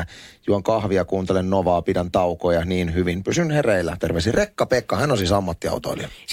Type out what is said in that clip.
Juon kahvia, kuuntelen Novaa, pidän taukoja niin hyvin. Pysyn hereillä. Terveisin Rekka-Pekka, hän on siis ammattiautoilija.